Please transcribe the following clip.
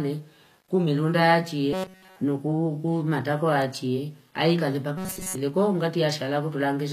kumilonda yachie nikuluku matako achie akipapapa sisile kwo ngali ashala kutulambisha